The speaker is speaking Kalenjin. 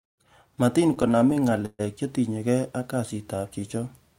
Matin konamin ng'alek che tinye gee ak kasitab chichok.